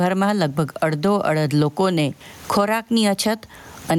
દેશભરમાં લગભગ અડધો અડધ લોકોને ખોરાકની અછત અને